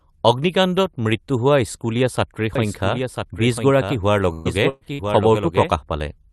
অগ্নিকাণ্ডত মৃত্যু হোৱা স্কুলীয়া ছাত্ৰীৰ সংখ্যা ২০ গৰাকী হোৱাৰ লগে লগে খবৰটো প্ৰকাশ পালে।